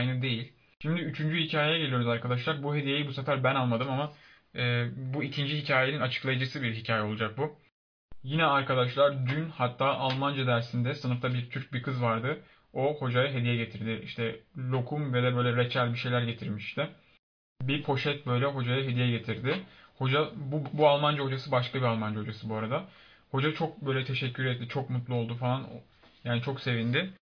aynı değil. Şimdi üçüncü hikayeye geliyoruz arkadaşlar. Bu hediyeyi bu sefer ben almadım ama e, bu ikinci hikayenin açıklayıcısı bir hikaye olacak bu. Yine arkadaşlar dün hatta Almanca dersinde sınıfta bir Türk bir kız vardı. O hocaya hediye getirdi. İşte lokum ve de böyle reçel bir şeyler getirmişti. Bir poşet böyle hocaya hediye getirdi. Hoca bu, bu Almanca hocası başka bir Almanca hocası bu arada. Hoca çok böyle teşekkür etti. Çok mutlu oldu falan. Yani çok sevindi.